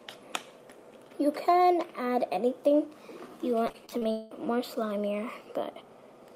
You can add anything you want to make it more slimier, but